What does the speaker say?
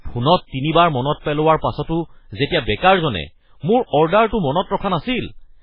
ফোনত তিনিবাৰ মনত পেলোৱাৰ পাছতো যেতিয়া বেকাৰজনে মোৰ অৰ্ডাৰটো মনত ৰখা নাছিল